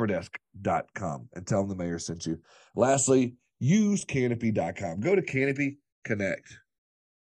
Coverdesk.com and tell them the mayor sent you. Lastly, use canopy.com. Go to Canopy Connect,